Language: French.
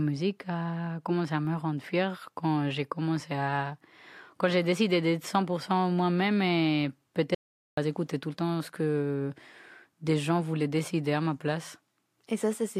musique a commencé à me rendre fière quand j'ai commencé à. Quand j'ai décidé d'être 100% moi-même et peut-être pas écouter tout le temps ce que des gens voulaient décider à ma place. Et ça, ça s'est